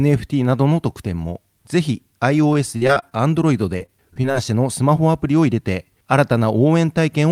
NFT などの特典もぜひ iOS や Android でフィナンシェのスマホアプリを入れて新たな応援体験